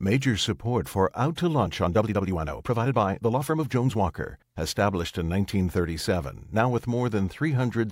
Major support for Out to Lunch on WWNO provided by the law firm of Jones Walker, established in 1937, now with more than